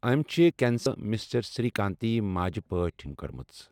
أمۍ چھِ کینسر تہٕ مسٹر سری کانتٕنۍ ماجہِ پٲٹھۍ کٔرمٕژ۔